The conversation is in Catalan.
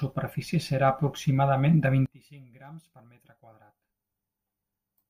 superfície serà aproximadament de vint-i-cinc grams per metre quadrat.